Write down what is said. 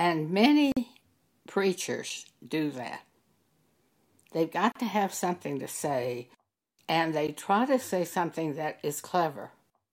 And many preachers do that. They've got to have something to say, and they try to say something that is clever,